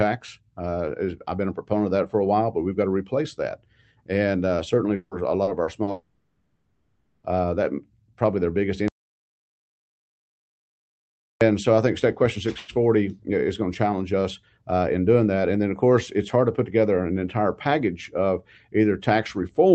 tax. Uh, is, I've been a proponent of that for a while, but we've got to replace that. And uh, certainly for a lot of our small uh, that probably their biggest And so I think State Question 640 is going to challenge us uh, in doing that. And then, of course, it's hard to put together an entire package of either tax reform